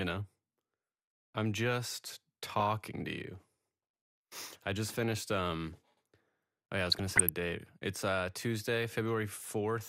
know? I'm just talking to you. I just finished. Um, oh yeah, I was gonna say the date. It's uh, Tuesday, February fourth,